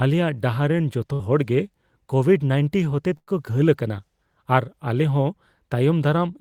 ᱟᱞᱮᱭᱟᱜ ᱰᱟᱦᱟᱨ ᱨᱮᱱ ᱡᱚᱛᱚ ᱦᱚᱲᱜᱮ ᱠᱳᱵᱷᱤᱰᱼ᱑᱙ ᱦᱚᱛᱮᱛᱮ ᱠᱚ ᱜᱷᱟᱹᱞ ᱟᱠᱟᱱᱟ ᱟᱨ ᱟᱞᱮ ᱦᱚᱸ ᱛᱟᱭᱚᱢ ᱫᱟᱨᱟᱢ